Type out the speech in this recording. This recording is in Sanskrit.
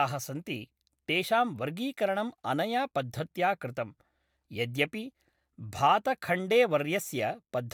सन्ति, तेषां वर्गीकरणं अनया पद्धत्या कृतम्, यद्यपि भातखण्डेवर्यस्य